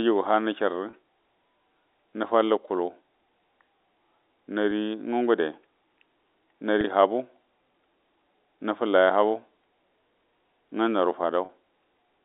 nujugu ha nisharə nufallə kulu nəri ngugəde nari habu nufallaiya habu nga haru fadau